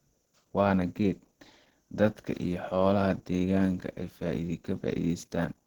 waana geed dadka iyo xoolaha deegaanka aad ka faa’iideystaan.